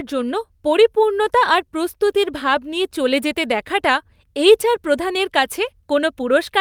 জন্য পরিপূর্ণতা আর প্রস্তুতির ভাব নিয়ে চলে যেতে দেখাটা এইচআর প্রধানের কাছে কোনও পুরস্কারের